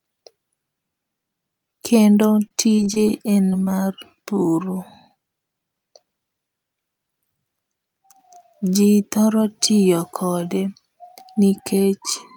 kendo tije en mar puro. Ji thoro tiyo kode nikech